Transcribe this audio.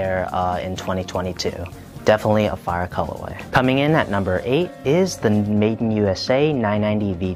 pair uh, in 2022. Definitely a fire colorway. Coming in at number 8 is the Made in USA 990